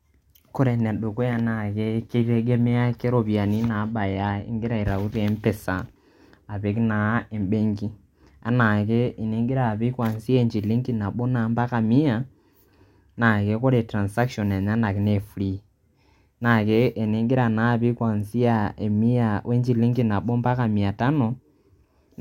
kore ene dukuya naa ke keitegemea keropiyiani nabaya ingira aitayu te mpesa apik naa embenki . anaake ingira apik kwanzia enchilingi nabo mpaka mia na ke ore transactions enyenak naa free na ke eningira naa apik kwanzia emia we enchilingi nabo [csmpaka mia tano